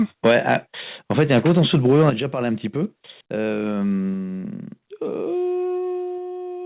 Ouais, ah, en fait, il y a un contentieux de brevet, on a déjà parlé un petit peu. euh... euh